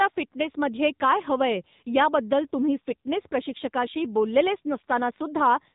फिटनेसमध्ये काय हवंय याबद्दल तुम्ही फिटनेस प्रशिक्षकाशी बोललेलेच नसताना सुद्धा